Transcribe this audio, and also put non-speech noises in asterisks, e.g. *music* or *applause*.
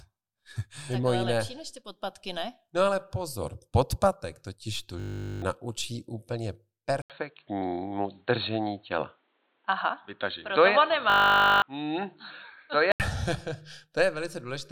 *laughs* Mimo jiné. lepší než ty podpatky, ne? No ale pozor, podpatek totiž tu naučí úplně perfektnímu držení těla. Aha, Vytažení. proto hmm. to je, ho nemám. Mm, to, je, to je velice důležité